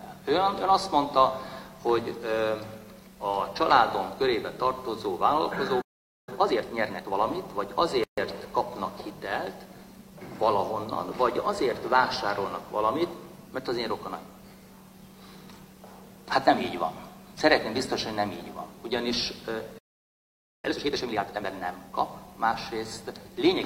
Ön, ön azt mondta, hogy a családom körébe tartozó vállalkozók azért nyernek valamit, vagy azért kapnak hitelt, valahonnan, vagy azért vásárolnak valamit, mert az én rokonai. Hát nem így van. Szeretném biztos, hogy nem így van. Ugyanis először 7,5 milliárd ember nem kap, másrészt lényegesen